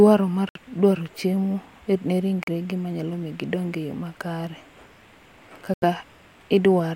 dwaro mar dwaro chiemo ne ringre gi manyalo miyo giong e yoo makare kaka idwaro